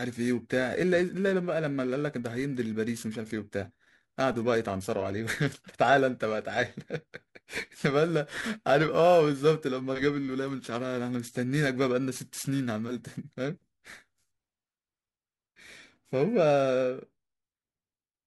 عارف ايه وبتاع الا الا لما بقى لما قال لك ده هيمضي لباريس ومش عارف ايه وبتاع قعدوا بقى يتعنصروا عليه تعالى انت بقى تعالى بقالنا عارف اه بالظبط لما جاب الولايه من شعرها احنا مستنيينك بقى بقالنا ست سنين عمال ت- فاهم فهو